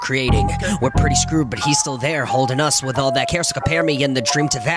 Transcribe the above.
creating We're pretty screwed, but he's still there Holding us with all that care So compare me in the dream to